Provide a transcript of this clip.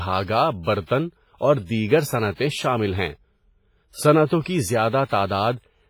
دهاگہ برتن اور دیگر صنعتیں شامل ہیں۔ صنعتوں کی زیادہ تعداد